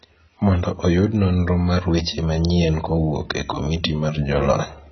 mondo oyud nonro mar weche manyien kowuok e komiti mar jolony